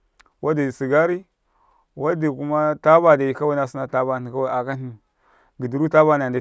waɗi sigari waɗi kuma tabadai nasina taba hni a'a kahni, gidaru taƃa hniya ndai